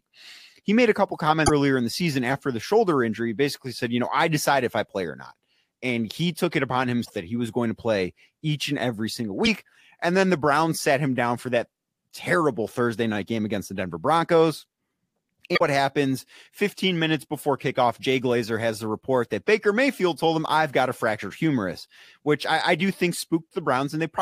he made a couple comments earlier in the season after the shoulder injury, basically said, you know, I decide if I play or not. And he took it upon himself that he was going to play each and every single week. And then the Browns sat him down for that terrible Thursday night game against the Denver Broncos what happens 15 minutes before kickoff jay glazer has the report that baker mayfield told him i've got a fractured humerus which I, I, do think spooked the browns and they